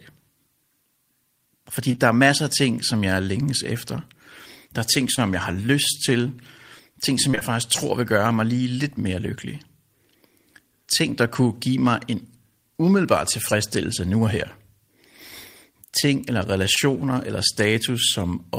Fordi der er masser af ting, som jeg længes efter. Der er ting, som jeg har lyst til. Ting, som jeg faktisk tror vil gøre mig lige lidt mere lykkelig. Ting, der kunne give mig en umiddelbar tilfredsstillelse nu og her. Ting eller relationer eller status, som